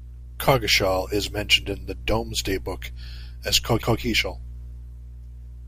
Coggeshall is mentioned in the "Domesday Book" as Cogheshal.